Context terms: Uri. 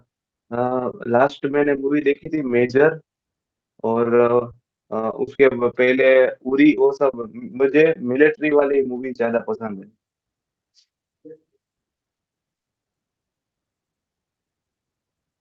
last मैंने movie देखी थी मेजर और अ, अ, उसके ब- पहले उरी वो सब मुझे मिलिट्री वाली मूवी ज्यादा पसंद है